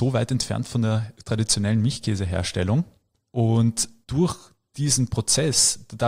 so weit entfernt von der traditionellen Milchkäseherstellung. Und durch diesen Prozess, dadurch,